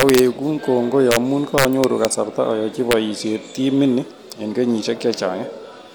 Awegu kongoi amu kanyotu kasarta ayochi boisiet timit ni eng kenyisiek chechang.